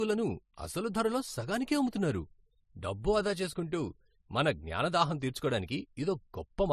వస్తువులను అసలు ధరలో సగానికే అమ్ముతున్నారు. డబ్బు ఆదా చేసుకుంటూ, మన జ్ఞాన దాహం తీర్చుకోడానికి ఇదో గొప్ప